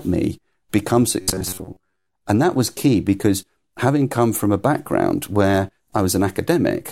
me become successful. And that was key because having come from a background where I was an academic